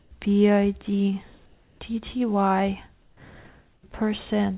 PID TTY percent